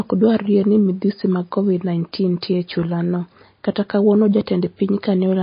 ok dwar yie ni midhusi mag kovid 19 nitie e chulano, kata kawuono jatend piny kaneolando